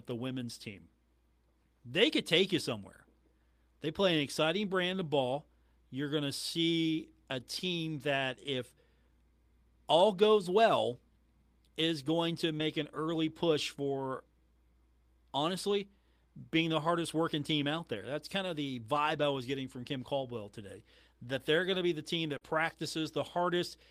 the women's team they could take you somewhere. They play an exciting brand of ball. You're going to see a team that, if all goes well, is going to make an early push for, honestly, being the hardest working team out there. That's kind of the vibe I was getting from Kim Caldwell today. That they're going to be the team that practices the hardest.